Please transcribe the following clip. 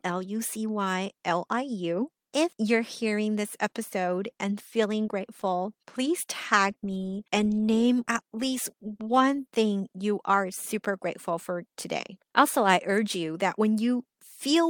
MSLUCYLIU. If you're hearing this episode and feeling grateful, please tag me and name at least one thing you are super grateful for today. Also, I urge you that when you feel